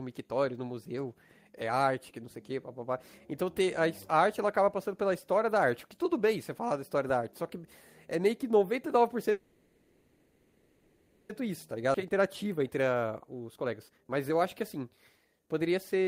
mictório no museu é arte, que não sei o quê, papapá. Então te- a, a arte ela acaba passando pela história da arte, o que tudo bem você falar da história da arte, só que é meio que 99% isso, tá ligado? que é interativa entre a- os colegas. Mas eu acho que assim, Poderia ser